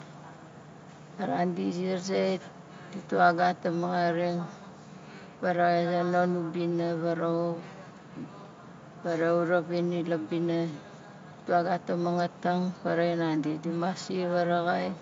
la ran di ziar zait tua di gat a mangaring faraxain amu ubina farauwak fara uravin ila bina tua gat a mangatang faraxain nandi di mas si vaaraxai